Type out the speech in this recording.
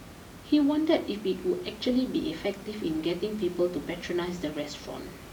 he wondered if it would actually be effective in getting people to patronise the restaurant